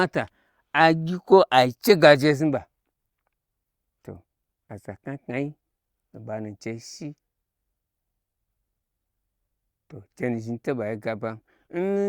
kamata ai gyi kwo ai che gaje znuɓa to aza knai knai oɓanu nchei shi to chenu zhni to ɓei ga a ban n